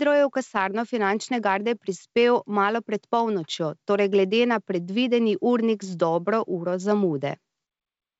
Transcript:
je v kasarno Finančne garde prispel malo pred polnočjo, torej glede na predvideni urnik z dobro uro zamude.